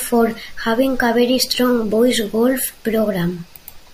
for having a very strong boys golf program.